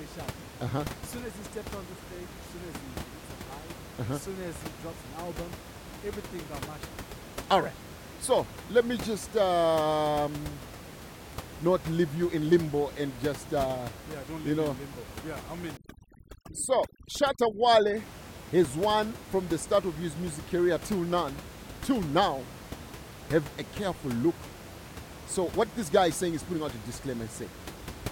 Shatta. Uh-huh. As soon as he steps on the stage, as soon as he hits a live, uh-huh. soon as he drops an album, everything got mash up. All right. So let me just um, not leave you in limbo and just uh, yeah, don't leave you know. in limbo. Yeah, how many? How many? So Shatta Wale has won from the start of his music career till none till now. Have a careful look. So what this guy is saying is putting out a disclaimer and say,